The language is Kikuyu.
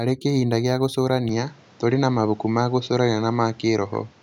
Harĩ kĩhinda gĩa gũcũrania, tũrĩ na mabuku ma gũcũrania na ma kĩroho.